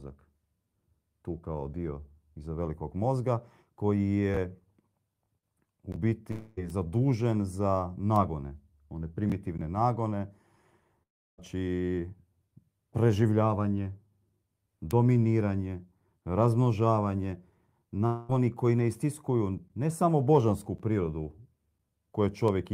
mozak. Tu kao dio iza velikog mozga koji je u biti zadužen za nagone, one primitivne nagone, znači preživljavanje, dominiranje, razmnožavanje, nagoni koji ne istiskuju ne samo božansku prirodu koje čovjek